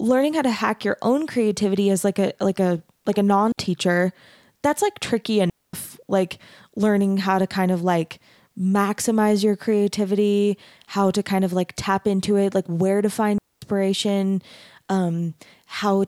learning how to hack your own creativity as like a like a like a non-teacher, that's like tricky enough. Like learning how to kind of like maximize your creativity, how to kind of like tap into it, like where to find inspiration, um, how